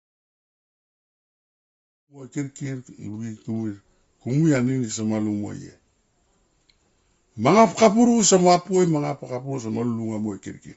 tomung se soma lung moi kirkir tu mui, kumui anini soma lung moi yet. Manga kapuru somo apoi manga ka puru somo lunga moi kirkir.